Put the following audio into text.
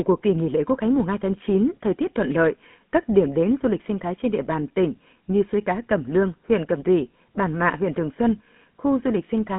của kỳ nghỉ lễ Quốc khánh mùng 2 tháng 9, thời tiết thuận lợi, các điểm đến du lịch sinh thái trên địa bàn tỉnh như suối cá Cẩm Lương, huyện Cẩm Thủy, Bản Mạ, huyện Thường Xuân, khu du lịch sinh